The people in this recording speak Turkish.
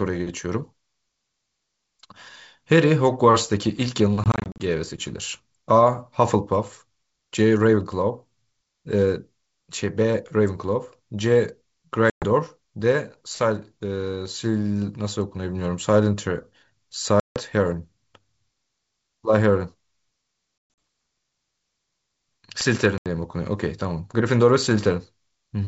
soruya geçiyorum. Harry Hogwarts'taki ilk yılın hangi eve seçilir? A. Hufflepuff C. Ravenclaw e, şey, B. Ravenclaw C. Gryffindor D. Sil, e, Sil nasıl okunuyor bilmiyorum. Silent Slytherin. Slytherin. Slytherin diye mi okunuyor? Okey tamam. Gryffindor ve Slytherin. Hı